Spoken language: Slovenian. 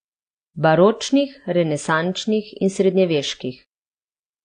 Baročnih, renesančnih in srednjeveških.